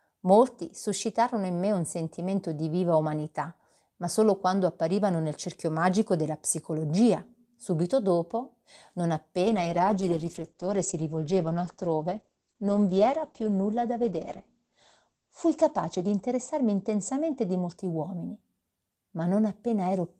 Molti suscitarono in me un sentimento di viva umanità, ma solo quando apparivano nel cerchio magico della psicologia. Subito dopo, non appena i raggi del riflettore si rivolgevano altrove, non vi era più nulla da vedere. Fui capace di interessarmi intensamente di molti uomini, ma non appena ero